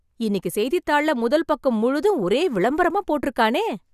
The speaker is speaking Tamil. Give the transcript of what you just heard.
இன்னிக்கு செய்தித்தாள்ள முதல் பக்கம் முழுதும் ஒரே விளம்பரமா போட்ருக்கானே..